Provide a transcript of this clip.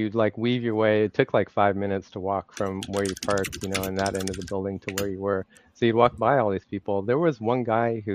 you'd like weave your way. It took like five minutes to walk from where you parked, you know, in that end of the building to where you were. So you'd walk by all these people. There was one guy who